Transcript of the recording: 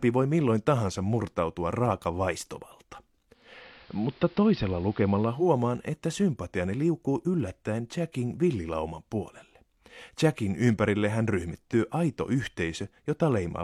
voi milloin tahansa murtautua raaka vaistovalta. Mutta toisella lukemalla huomaan, että sympatiani liukuu yllättäen Jackin villilauman puolelle. Jackin ympärille hän ryhmittyy aito yhteisö, jota leimaavat